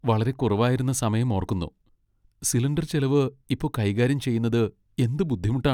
വളരെ കുറവായിരുന്ന സമയം ഓർക്കുന്നു. സിലിണ്ടർ ചെലവ് ഇപ്പൊ കൈകാര്യം ചെയ്യുന്നത്എന്ത് ബുദ്ധിമുട്ടാണ്.